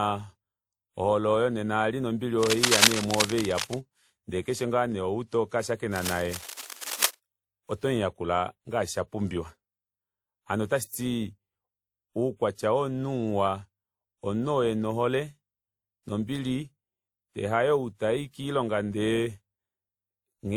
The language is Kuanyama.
ohole ooyo nena eli nombili ohaiya nee mwoove ihapu ndee keshe ngoo nee ou tokashakena naye otomuyakula ngaashi shapumbiwa hano otashiti oukwatya womunhu oo muwa omunhu oo ena ohole nombili ndee hayoo tayi koilonga ndee